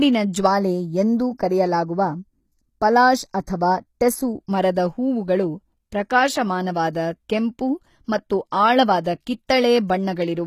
ಜ್ವಾಲೆ ಎಂದೂ ಕರೆಯಲಾಗುವ ಪಲಾಶ್ ಅಥವಾ ಟೆಸು ಮರದ ಹೂವುಗಳು ಪ್ರಕಾಶಮಾನವಾದ ಕೆಂಪು ಮತ್ತು ಆಳವಾದ ಕಿತ್ತಳೆ ಬಣ್ಣಗಳಿರುವ